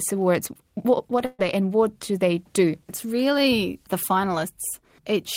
these awards? What, what are they and what do they do? It's really the finalists. It